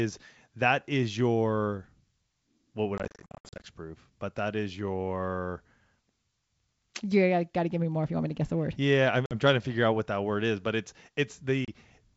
that is your what would I say? Not sex proof, but that is your. You got to give me more if you want me to guess the word. Yeah, I'm, I'm trying to figure out what that word is, but it's it's the